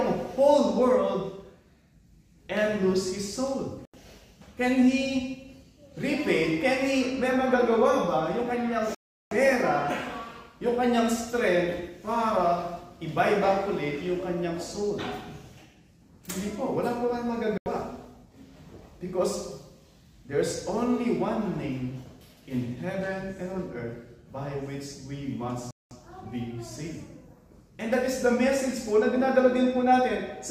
yung whole world and lose his soul. Can he repaid, kaya di, may magagawa ba yung kanyang pera, yung kanyang strength para i-buy back ulit yung kanyang soul? Hindi po, wala po lang magagawa. Because there's only one name in heaven and on earth by which we must be saved. And that is the message po na dinadala din po natin sa